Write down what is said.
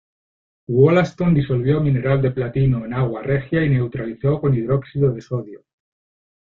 Wollaston disolvió mineral de platino en agua regia y neutralizó con hidróxido de sodio.